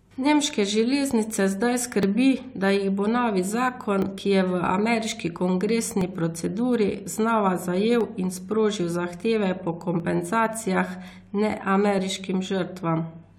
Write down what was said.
Nemške železnice zdaj skrbi, da jih bo novi zakon, ki je v ameriški kongresni proceduri, znova zajel in sprožil zahteve po kompenzacijah neameriškim žrtvam.